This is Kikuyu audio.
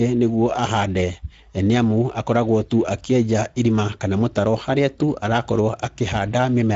nĩguo ahande. Nĩ amu akoragwo tu akĩenja irima kana mũtaro harĩa tu arakorwo akĩhanda mĩmera